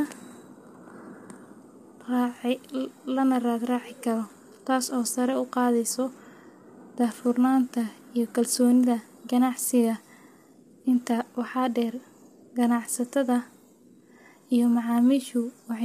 lana raad raaci karo, taas oo sare u qaadaysa daahfurnaanta iyo kalsoonida ganacsiga. Intaa waxaa dheer, ganacsatada iyo macaamiishu waxay